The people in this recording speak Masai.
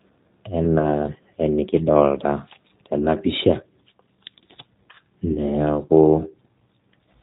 na pisha neaku